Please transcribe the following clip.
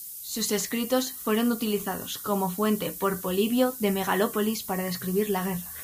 Sus escritos fueron utilizados como fuente por Polibio de Megalópolis para describir la guerra.